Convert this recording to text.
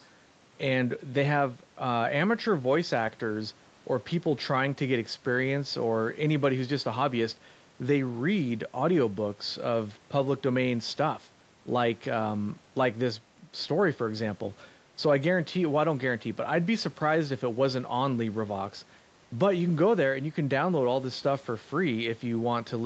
And they have uh, amateur voice actors or people trying to get experience or anybody who's just a hobbyist. They read audiobooks of public domain stuff like um, like this story, for example. So I guarantee well, I don't guarantee, but I'd be surprised if it wasn't on LibriVox. But you can go there and you can download all this stuff for free if you want to